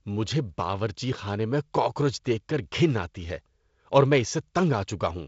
مجھے باورچی خانے میں کاکروچ دیکھ کر گھن آتی ہے اور میں اس سے تنگ آ چکا ہوں۔